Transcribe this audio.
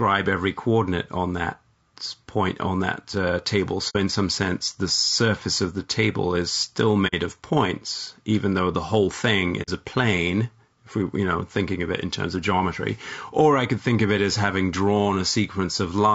every coordinate on that point on that uh, table. So, in some sense, the surface of the table is still made of points, even though the whole thing is a plane. If we, you know, thinking of it in terms of geometry, or I could think of it as having drawn a sequence of